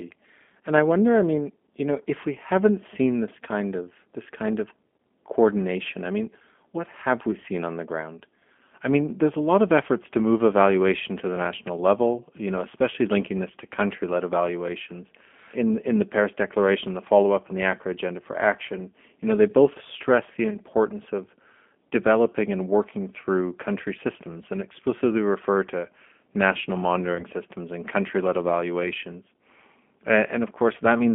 And I wonder, I mean, you know, if we haven't seen this kind of this kind of coordination, I mean, what have we seen on the ground? I mean, there's a lot of efforts to move evaluation to the national level, you know, especially linking this to country-led evaluations. In in the Paris Declaration, the follow-up and the Accra Agenda for Action, you know, they both stress the importance of developing and working through country systems and explicitly refer to national monitoring systems and country-led evaluations and of course, that means